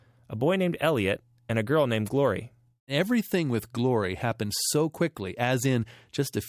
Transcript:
a boy named Elliot and a girl named Glory. Everything with Glory happened so quickly, as in just a